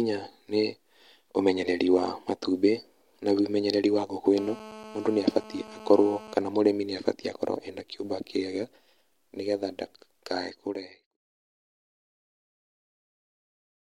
nĩ ũmenyereri wa matumbĩ na ũmenyereri wa ngũkũ ĩno, mũndũ nĩ abatiĩ akorwo kana mũrĩmi nĩ abatiĩ akorwo ena kĩũmba kĩega, nĩgetha ndakae kũigĩra ngũkũ ciake thũũ iria